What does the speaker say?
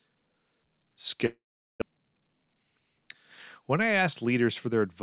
Skill When I asked leaders for their